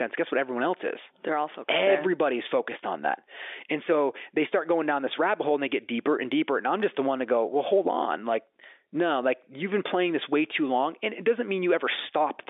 guess what everyone else is they're all focused Everybody's focused on that. And so they start going down this rabbit hole and they get deeper and deeper. And I'm just the one to go, well, hold on. Like, no, like you've been playing this way too long. And it doesn't mean you ever stop